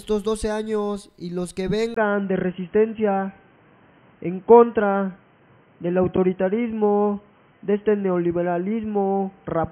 estos 12 años y los que vengan de resistencia en contra del autoritarismo, de este neoliberalismo